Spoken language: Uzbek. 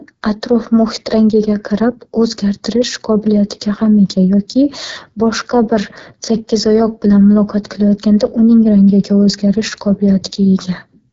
atrof-muhit rangiga qarab o'zgartirish qobiliyatiga ham ega yoki boshqa bir sakkizoyoq bilan muloqot qilayotganda uning rangiga o'zgarish qobiliyatiga ega.